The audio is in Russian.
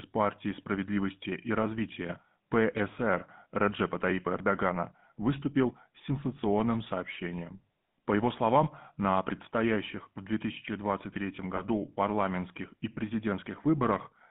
с партией справедливости и развития ПСР Раджепа Таипа Эрдогана, выступил с сенсационным сообщением. По его словам, на предстоящих в 2023 году парламентских и президентских выборах